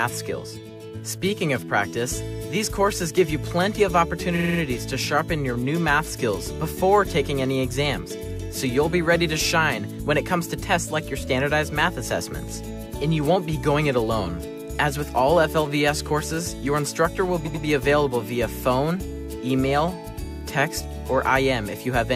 math skills. Speaking of practice, these courses give you plenty of opportunities to sharpen your new math skills before taking any exams, so you'll be ready to shine when it comes to tests like your standardized math assessments. And you won't be going it alone. As with all FLVS courses, your instructor will be available via phone, email, text, or IM if you have